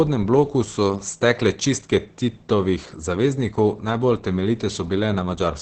vzhodnem bloku so stekle čistke Titovih zaveznikov, najbolj temeljite so bile na Madžarskem.